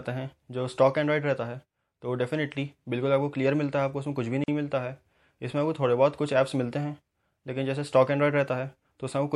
हैं जो stock Android रहता है तो डेफिनेटली बिल्कुल आपको क्लियर मिलता है आपको उसमें कुछ भी नहीं मिलता है इसमें आपको थोड़े बहुत कुछ ऐप्स मिलते हैं लेकिन जैसे स्टॉक एंड्रॉयड रहता है तो उसमें आपको